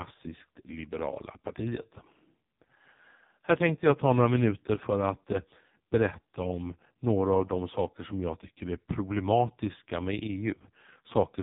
klassiskt liberala partiet. Här tänkte jag ta några minuter för att eh, berätta om några av de saker som jag tycker är problematiska med EU. Saker